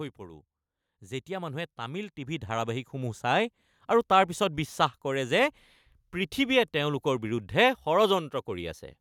হৈ পৰো যেতিয়া মানুহে তামিল টিভি ধাৰাবাহিকসমূহ চাই আৰু তাৰ পিছত বিশ্বাস কৰে যে পৃথিৱীয়ে তেওঁলোকৰ বিৰুদ্ধে ষড়যন্ত্ৰ কৰি আছে।